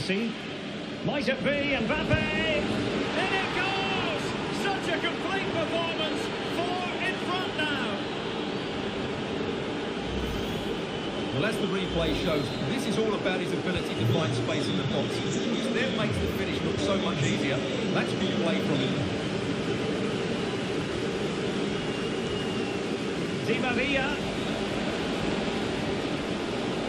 Messi. Might it be Mbappe? In it goes! Such a complete performance. Four in front now. Well, as the replay shows, this is all about his ability to find space in the box, which then makes the finish look so much easier. That's the play from him. Di Maria